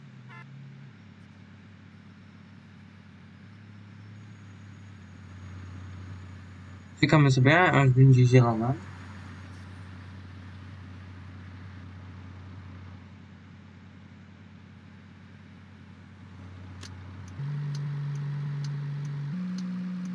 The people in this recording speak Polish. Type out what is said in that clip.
Klikamy sobie, aż będzie zielona.